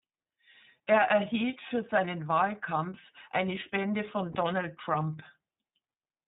Er erhielt für seinen Wahlkampf eine Spende von Donald Trump.